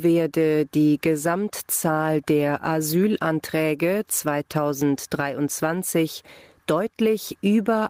werde die Gesamtzahl der Asylanträge 2023 deutlich über